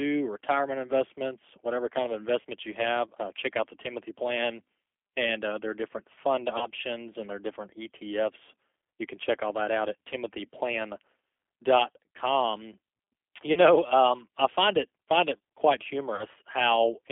do, retirement investments, whatever kind of investments you have, uh, check out the Timothy Plan and uh, their different fund options and their different ETFs. You can check all that out at timothyplan.com. You know, um, I find it find it quite humorous how